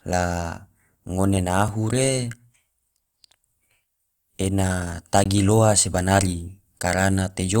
la ngone na ahu re ena tagi loa se banari, karana te jou